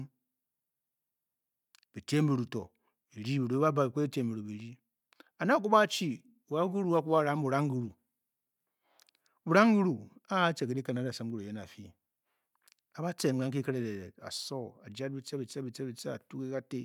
bi tiem biru to. biru biǐ bǎ bâ, bi kped etiem biru bi-rdii and a-kii ba-chi. wa ki ruan a-ku a-ba ram burang giru. burang gi ru. a-atce ke dikan a-da sim ki ru eyen afi a-ba tsen ganki kereded ded a-so. ajad bitce bitce bitce a-tuu ke ga te,